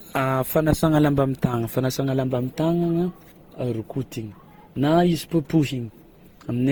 A fanasagna lamba am'tàgna fanasagna am'tàgnana a rokotigny na izy popohigny, aminay